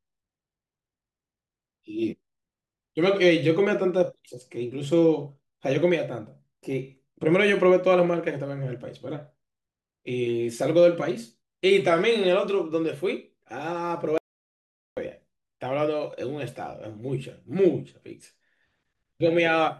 Yo, me- eh, yo comía tantas pizzas que incluso, o sea, yo comía tantas que primero yo probé todas las marcas que estaban en el país, ¿verdad? Y salgo del país y también en el otro donde fui a probar había. Está hablando en un estado, es mucha, mucha pizza. Yo comía